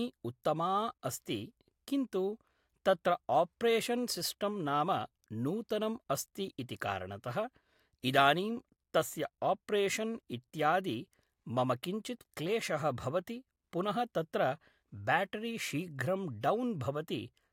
उत्तमा अस्ति किन्तु तत्र आप्रेशन् सिस्टं नाम नूतनम् अस्ति इति कारणतः इदानीं तस्य आप्रेशन् इत्यादि मम किञ्चिद् क्लेशः भवति पुनः तत्र ब्याटरी शीघ्रं डौन् भवति